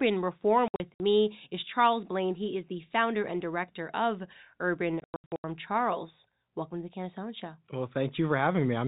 reform with me is Charles Blain. He is the founder and director of Urban Reform. Charles, Charles. Welcome to the Candace Owens Show. Well, thank you for having me. I'm